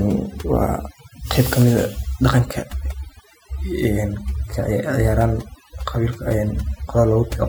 waa qayb kamid dhaqanka een ey ciyaaran qolada